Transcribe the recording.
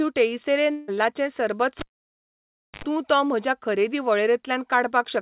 Teixeira नाल्लाचें सरबत तूं तो म्हज्या खरेदी वळेरेंतल्यान काडपाक